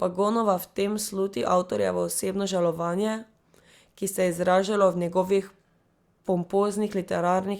Pagonova v tem sluti avtorjevo osebno žalovanje, ki se je izražalo v njegovih pompoznih literarnih